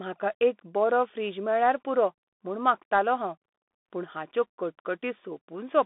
म्हाका एक बरो फ्रिज मेळ्ळ्यार पुरो म्हूण मागतालों हांव, पूण हाच्यो कटकटी सोंपून सोंपनात.